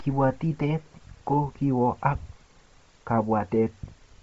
kabwatitet ko kiwoo ak kabwatet